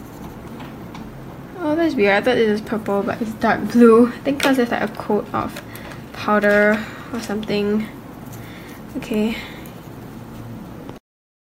Oh, that's weird. I thought it was purple, but it's dark blue. I think because there's like a coat of powder or something. Okay.